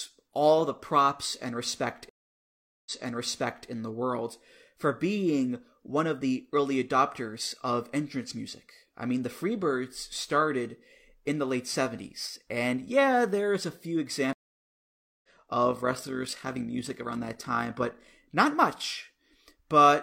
all the props and respect in the world for being one of the early adopters of entrance music I mean, the Freebirds started in the late 70s, and yeah, there's a few examples of wrestlers having music around that time, but not much. But